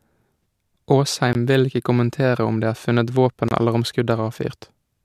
Aasheim vil ikke kommentere om det er funnet våpen eller om skudd er avfyrt.